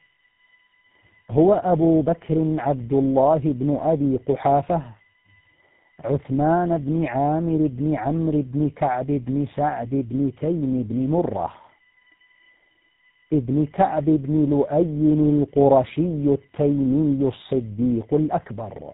هو أبو بكر عبد الله بن أبي قحافة عثمان بن عامر بن عمرو بن كعب بن سعد بن تيم بن مره ابن كعب بن لؤي القرشي التيمي الصديق الأكبر